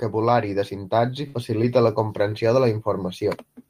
vocabulari i de sintaxi facilita la comprensió de la informació.